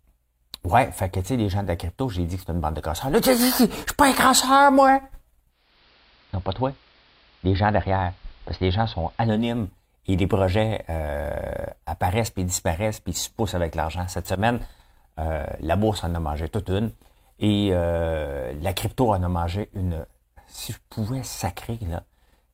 ouais, fait que, tu sais, les gens de la crypto, j'ai dit que c'est une bande de casseurs. Là, tu sais, je suis pas un crasseur, moi. Non, pas toi. Les gens derrière. Parce que les gens sont anonymes et les projets euh, apparaissent, puis disparaissent, puis se poussent avec l'argent. Cette semaine, euh, la bourse en a mangé toute une et euh, la crypto en a mangé une. Si je pouvais sacrer, là,